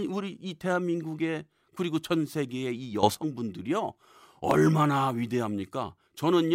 우리 이 대한민국의 그리고 전 세계의 이 여성분들이요 얼마나 위대합니까? 저는요